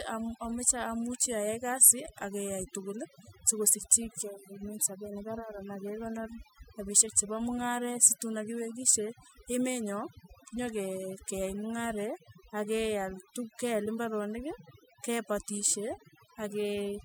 amache amuchi ayai kasi akeyai tukul sokosikchi kemeny sapet nekararan ak kekonor rapishek chepo mung'aret situn nakiwekishe emenyo, nyake ke yae mung'are, akeal tuk keal mbaronik, kepatishe ake